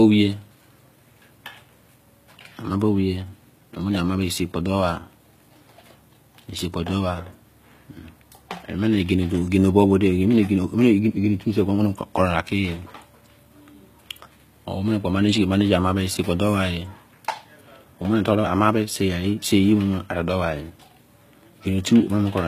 omie sei kpo don wa mene gini bo mama ge seein kpo doh we yeh ama me